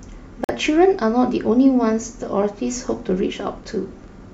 but children are not the only ones the authorities hope to reach out to